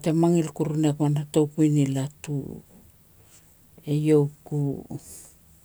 te mangil kuru ne goan a toukui ni latu. Eiau ku.